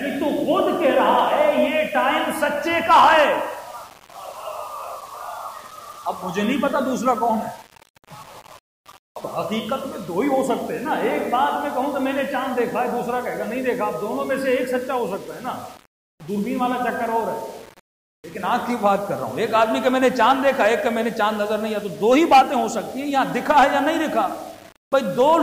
यानी तू खुद कह रहा है ये टाइम सच्चे का है अब मुझे नहीं पता दूसरा कौन है अब हकीकत में दो ही हो सकते हैं ना एक बात में कहूं तो मैंने चांद देखा है दूसरा कहेगा नहीं देखा अब दोनों में से एक सच्चा हो सकता है ना दूरबीन वाला चक्कर और है लेकिन आंख की बात कर रहा हूं एक आदमी का मैंने चांद देखा एक का मैंने चांद नजर नहीं आया तो दो ही बातें हो सकती हैं यहां दिखा है या नहीं दिखा भाई दो